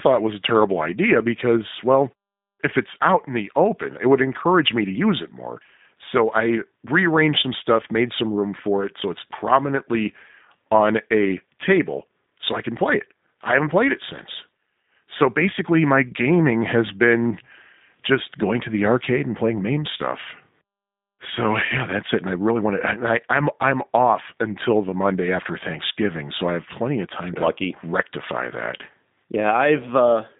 thought was a terrible idea because, well, if it's out in the open, it would encourage me to use it more. So I rearranged some stuff, made some room for it, so it's prominently on a table, so I can play it. I haven't played it since. So basically, my gaming has been just going to the arcade and playing MAME stuff. So yeah, that's it. And I really want to. I, am I'm, I'm off until the Monday after Thanksgiving, so I have plenty of time to Lucky. rectify that. Yeah, I've uh,